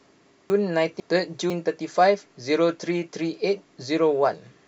third June nineteen thirty five zero three three eight zero one